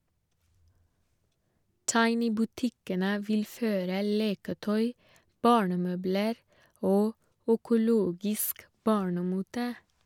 Tiny-butikkene vil føre leketøy, barnemøbler og økologisk barnemote.